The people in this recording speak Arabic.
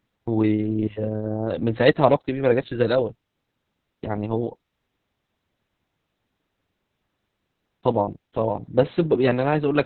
ومن ساعتها علاقتي بيه ما رجعتش زي الاول يعني هو طبعا طبعا بس ب... يعني انا عايز اقول لك